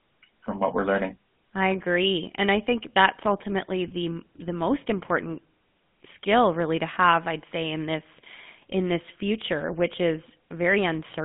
from what we're learning. I agree. And I think that's ultimately the the most important skill really to have i'd say in this in this future which is very uncertain